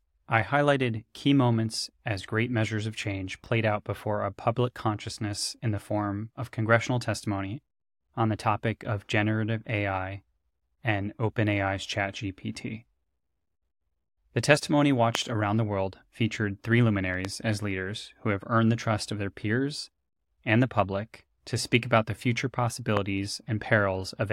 I highlighted key moments as great measures of change played out before a public consciousness in the form of congressional testimony on the topic of generative AI and OpenAI's ChatGPT. The testimony watched around the world featured three luminaries as leaders who have earned the trust of their peers and the public to speak about the future possibilities and perils of